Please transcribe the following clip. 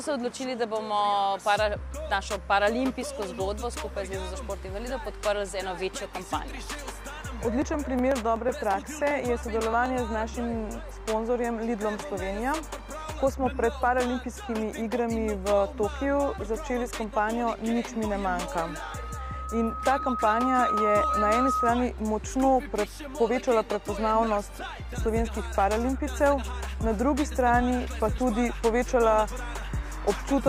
se odločili, da bomo našo paralimpijsko zgodbo skupaj z Zvezo za šport in valido podprli z eno večjo kampanjo. Odličen primer dobre prakse je sodelovanje z našim sponzorjem Lidlom Slovenija. Tako smo pred paralimpijskimi igrami v Tokiu začeli s kampanjo Nič mi ne manjka. In ta kampanja je na eni strani močno pre povečala prepoznavnost slovenskih paralimpicev, na drugi strani pa tudi povečala občutek